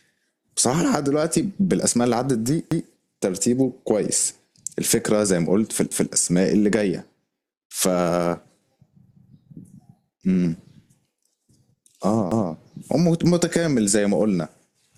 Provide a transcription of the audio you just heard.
بصراحه لحد دلوقتي بالاسماء اللي عدت دي ترتيبه كويس الفكره زي ما قلت في الاسماء اللي جايه ف اه هو مت- متكامل زي ما قلنا